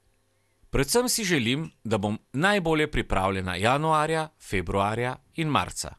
Predvsem si želim, da bom najbolje pripravljena januarja, februarja in marca.